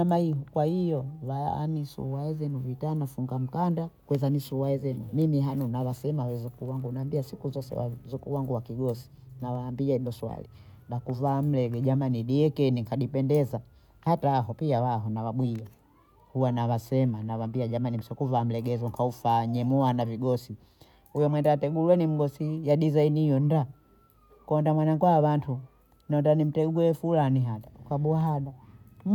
mayigu kwa hiyo vaani suyuayi zenu vitana funga mkanda, kweza ni suyuayi zenu mimi hanu nawasema wezukuu wangu, nawaambia siku zose wezukuu wangu wakigosi nawaambia hido swali la kuvaa mlege jamani diekeni kadipendeza hata aho pia waho nawabwiya, huwa nawasema nawaambia jamani msikuvaa mlegezo kaufa nyie wana vigosi, huyo Mwenda ategulwe ni mgosi ya dizaini hiyo ndaa konda mwanangu abhantu nonda nimtegue Fulani hada, ukaboha hada